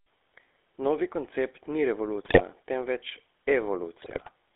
Novi koncept ni revolucija, temveč evolucija.